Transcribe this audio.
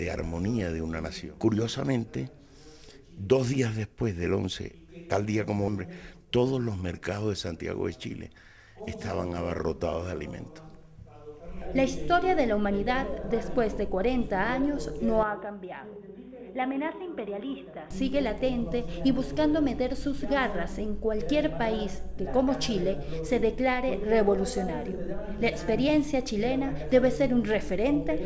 de armonía de una nación. Curiosamente, dos días después del 11, tal día como septiembre, todos los mercados de Santiago de Chile estaban abarrotados de alimentos. La historia de la humanidad después de 40 años no ha cambiado. La amenaza imperialista sigue latente y buscando meter sus garras en cualquier país que, como Chile, se declare revolucionario. La experiencia chilena debe ser un referente